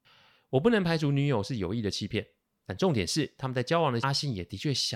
我不能排除女友是有意的欺骗，但重点是他们在交往的阿信也的确享